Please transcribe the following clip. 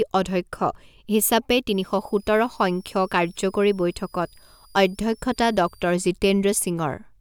অধ্যক্ষ হিচাপে তিনি শ সোতৰ সংখ্য কাৰ্যকৰী বৈঠকত অধ্যক্ষতা ডক্টৰ জিতেন্দ্ৰ সিঙৰ